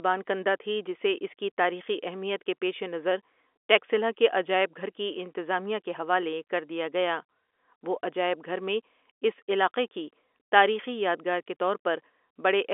زبان کندہ تھی جسے اس کی تاریخی اہمیت کے پیش نظر ٹیکسلا کے عجائب گھر کی انتظامیہ کے حوالے کر دیا گیا وہ عجائب گھر میں اس علاقہ کی تاریخی یادگار کے طور پر بڑے